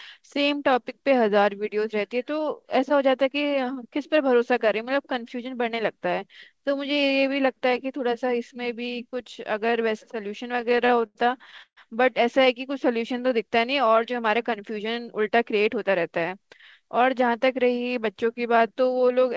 same topic पे हजार videos रहती है तो ऐसा हो जाता है कि अ, किस पर भरोसा करें मतलब कंफ्यूजन बढ़ने लगता है तो मुझे ये भी लगता है कि थोड़ा सा इसमें भी कुछ अगर वैसे सोल्यूशन वगैरह होता बट ऐसा है कि कुछ सोल्यूशन तो दिखता नहीं और जो हमारा कंफ्यूजन उल्टा क्रिएट होता रहता है और जहाँ तक रही बच्चों की बात तो वो लोग